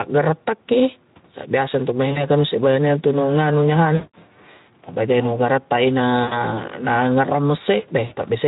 a'garattaki'i, kah biasa intu mae' nengkua' nu isse'i kua' inne' intu' nu nganu nyaha'na bahine' nu garattai' na, na ngarrang' mo sse' beh pa'besserang